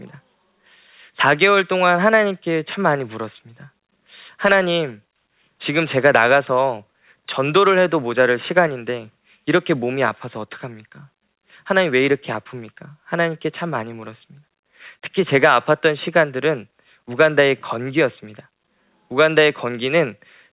4개월 동안 하나님께 참 많이 물었습니다. 하나님, 지금 제가 나가서 전도를 해도 모자랄 시간인데 이렇게 몸이 아파서 어떡합니까? 하나님 왜 이렇게 아픕니까? 하나님께 참 많이 물었습니다. 특히 제가 아팠던 시간들은 우간다의 건기였습니다. 우간다의 건기는